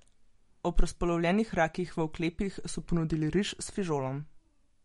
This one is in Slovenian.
Ob razpolovljenih rakih v oklepih so ponudili riž s fižolom.